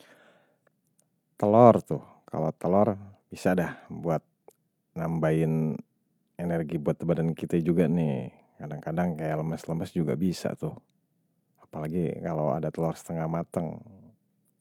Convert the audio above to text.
Telor tuh, kalau telor bisa dah buat nambahin energi buat badan kita juga nih. Kadang-kadang kayak lemes-lemes juga bisa tuh. Apalagi kalau ada telor setengah matang.